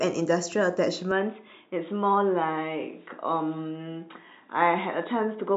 and industrial attachments it's more like um I had a chance to go